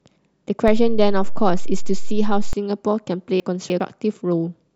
the question then of course is to see how Singapore can play a constructive role